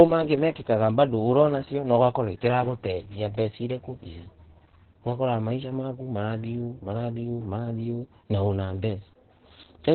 komangay mekakaga bado urionasio na ugak itira gotethia mbeca irako ici, nokorwa maisa maku marathia ooh marathia oooh na uriona mbeca